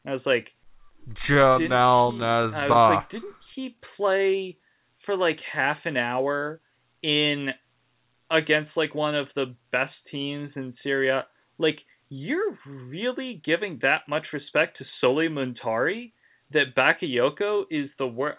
And I was like, Janelle he, Nesba. I was like, didn't he play for like half an hour in against like one of the best teams in Serie A? Like, you're really giving that much respect to Sulley Muntari that Bakayoko is the worst.